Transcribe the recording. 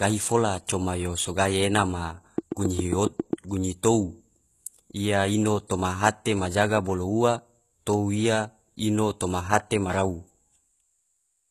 gahi fola coma yo so gahi ena ma gunyihi tou iya ino toma hate majaga bolo ua tou iya ino toma hate marau.